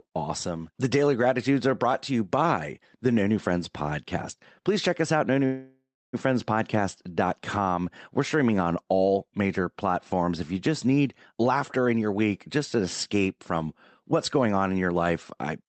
Awesome. The daily gratitudes are brought to you by the No New Friends podcast. Please check us out, no new friends podcast.com. We're streaming on all major platforms. If you just need laughter in your week, just an escape from what's going on in your life. I